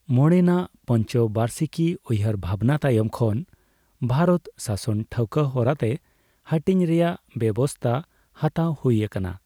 ᱢᱚᱬᱮ ᱱᱟᱜ ᱯᱚᱱᱪᱚᱵᱟᱨᱥᱤᱠᱤ ᱩᱭᱦᱟᱹᱨ ᱵᱷᱟᱵᱱᱟ ᱛᱟᱭᱚᱢ ᱠᱷᱚᱱ ᱵᱷᱟᱨᱚᱛ ᱥᱟᱥᱚᱱ ᱴᱷᱟᱣᱠᱚ ᱦᱚᱨᱟᱛᱮ ᱦᱟᱹᱴᱤᱧ ᱨᱮᱭᱟᱜ ᱵᱮᱵᱥᱛᱟ ᱦᱟᱛᱟᱣ ᱦᱩᱭ ᱟᱠᱟᱱᱟ ᱾